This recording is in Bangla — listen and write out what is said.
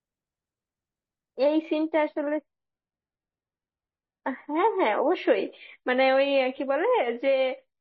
এই সিনটা আসলে হ্যাঁ হ্যাঁ অবশ্যই মানে ওই কি বলে যে